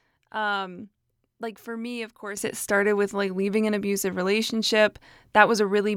Um like for me, of course, it started with like leaving an abusive relationship. That was a really